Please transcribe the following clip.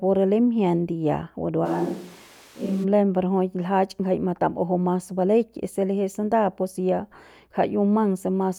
rapu re limjien ya buruan y lembe rajuik ljach jai matam'uju mas baleik y si liji sanda pus ya jai bumang se mas